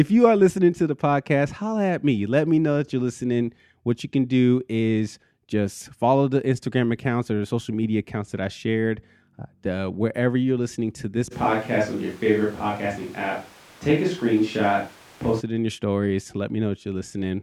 you are listening to the podcast, holla at me. Let me know that you're listening. What you can do is just follow the Instagram accounts or the social media accounts that I shared uh, wherever you're listening to this podcast on your favorite podcasting app, take a screenshot, post it in your stories, let me know that you're listening